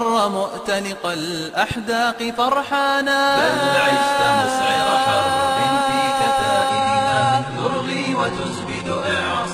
مؤتلق الأحداق فرحانا بل عشت مسعر حرب في كتائبنا ترغي وتزبد